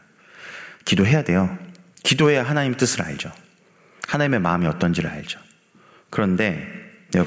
기도해야 돼요. 기도해야 하나님 뜻을 알죠. 하나님의 마음이 어떤지를 알죠. 그런데 네,